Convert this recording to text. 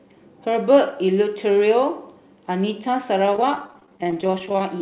Herbert Eleuterio Anita Sarawak and Joshua